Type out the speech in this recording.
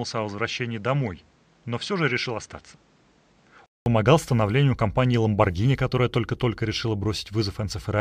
о возвращении домой, но все же решил остаться. Он помогал становлению компании Lamborghini, которая только-только решила бросить вызов Энце Феррари.